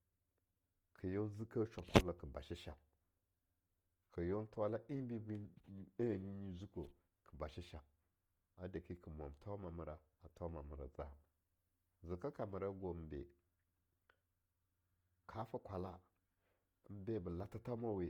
ke yeo n zikeeh shwakola ke ba sheshem, ke yeo n zikeeh shwakola ke ba sheshan, ke yeo n thowala enbi bo annyi nyi zukoh ko ba sheshem, adaki ke mwan thoma mera a thomamera aza. Zeka ka mera Gombe, ka to kwala be ba la thethaumawe